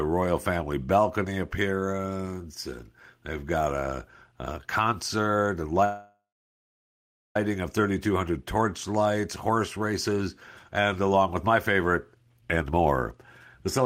royal family balcony appearance. And they've got a, a concert and lighting of 3,200 torch lights, horse races, and along with my favorite, and more. The